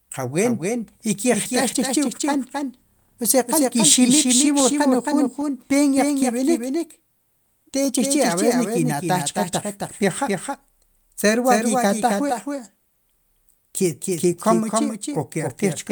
qawen i ki' jt'ax chik chi wu kqan i si qal ki ximik kxiim rqan wu jun peen eq ki b'inik tek'chikchi' a veces ni ki nata'j chqe taq kpe' jab' saber wa ki' kataj wi' ki komk'chi o ker tij chkop